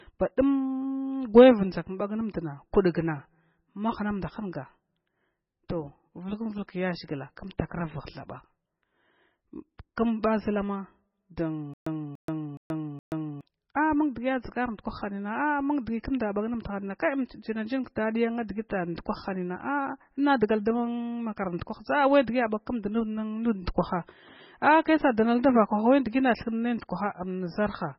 dum gwayavan dʒa kum bagnundana vulkumd vulg yaʒhigi tha km takravanh kmba ʒul lamad ʒarha a mung dgiya dʒgar dukwan hinan a mung dgi kmda ba nmd ndukan hinan inna dugal da ma makaran dukwaha we dgi a bakmda nud ndkwan a kai tsa danal da vakwa.